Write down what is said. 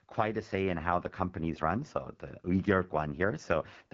quite a say in how the companies run so the 의결권 here so the